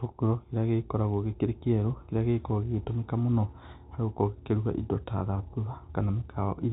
Gĩtũngũrũ kĩrĩa gĩgĩkoragwo gĩkĩrĩ kĩerũ, kĩrĩa gĩkoragwo gĩgĩtũmĩka mũno harĩ gũkorwo gĩkĩruga indo ta thambutha kana mĩkawa